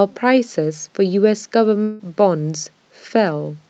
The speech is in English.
prices for U S Government bonds fell